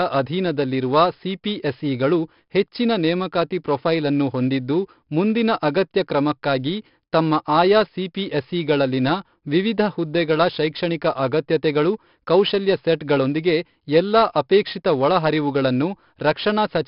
ಅಧೀನದಲ್ಲಿರುವ ಸಿಪಿಎಸ್ಇಗಳು ಹೆಚ್ಚಿನ ನೇಮಕಾತಿ ಪ್ರೊಫೈಲ್ ಅನ್ನು ಹೊಂದಿದ್ದು, ಮುಂದಿನ ಅಗತ್ಯ ಕ್ರಮಕ್ಕಾಗಿ ತಮ್ಮ ಆಯಾ ಸಿಪಿಎಸ್ಇಗಳಲ್ಲಿನ ವಿವಿಧ ಹುದ್ದೆಗಳ ಶೈಕ್ಷಣಿಕ ಅಗತ್ಯತೆಗಳು ಕೌಶಲ್ಯ ಸೆಟ್ಗಳೊಂದಿಗೆ ಎಲ್ಲಾ ಅಪೇಕ್ಷಿತ ಒಳಹರಿವುಗಳನ್ನು ರಕ್ಷಣಾ